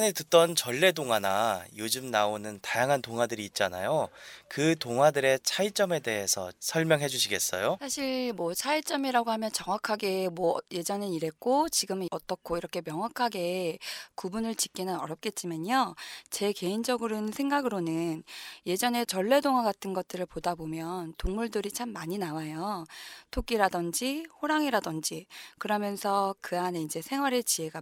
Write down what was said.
듣던 전래 동화나 요즘 나오는 다양한 동화들이 있잖아요. 그 동화들의 차이점에 대해서 설명해 주시겠어요? 사실 뭐 차이점이라고 하면 정확하게 뭐 예전엔 이랬고 지금은 어떻고 이렇게 명확하게 구분을 짓기는 어렵겠지만요. 제 개인적으로는 생각으로는 예전에 전래 동화 같은 것들을 보다 보면 동물들이 참 많이 나와요. 토끼라든지 호랑이라든지 그러면서 그 안에 이제 생활의 지혜가